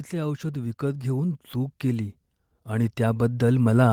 औषध विकत घेऊन चूक केली आणि त्याबद्दल मला